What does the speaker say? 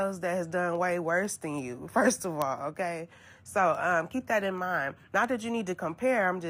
else that has done way worse than you, first of all, okay? So um, keep that in mind. Not that you need to compare, I'm